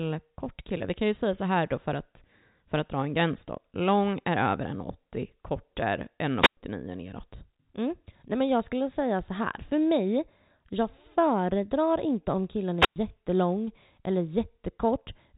eller kort kille? Vi kan ju säga så här då för att, för att dra en gräns då. Lång är över 1,80, kort är 1,79 neråt. Mm. Nej men jag skulle säga så här, för mig jag föredrar inte om killen jättelång eller jättekort.